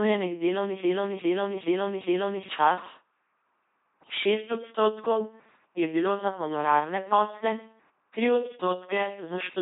ponujenih delovnih čas, šest odstotkov je bilo za honorarne posle, tri odstotke za